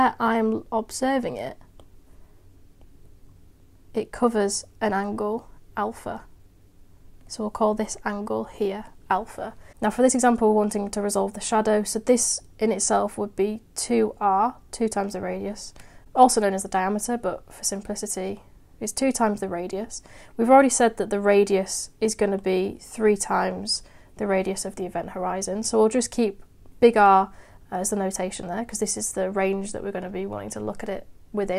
I'm observing it, it covers an angle alpha. So we'll call this angle here alpha. Now for this example, we're wanting to resolve the shadow, so this in itself would be 2r, 2 times the radius, also known as the diameter, but for simplicity, is 2 times the radius. We've already said that the radius is going to be 3 times the radius of the event horizon, so we'll just keep big R uh, as the notation there, because this is the range that we're going to be wanting to look at it within